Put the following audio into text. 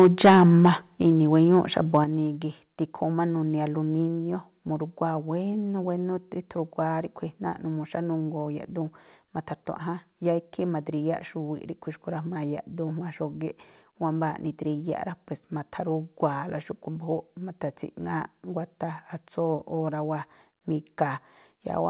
dxáma ini̱ wéñúúꞌ xa̱bu̱ wanii gii̱. Tikhuun má nuni̱ alumínió, muruguáa̱ wénú wénú ítru̱guáá ríꞌkhui̱ náa̱ꞌ numuu xánúngoo yaꞌduun matathuaꞌján, yáá ikhí ma̱dríyáꞌ xuwiꞌ ríꞌkhui̱ xkui̱ rá, jma̱a yaꞌduun jma̱a xógíꞌ. Wámbáa̱ꞌ nidríyá rá, pues ma̱tha̱rugua̱a̱la xúꞌkhui̱ mbu̱júúꞌ, ma̱tha̱tsi̱ꞌŋááꞌ nguáthá, atsú órá wáa̱. Mi̱ga̱a̱, yáá